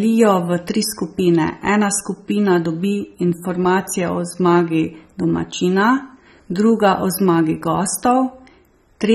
v tri skupine, ena skupina dobi informacije o zmagi domačina, druga o zmagi gostov,